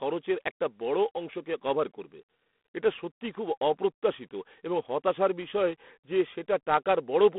খরচের একটা বড় অংশকে কভার করবে। এটা সত্যিই খুব অপ্রত্যাশিত এবং হতাশার বিষয় যে সেটা টাকার বড়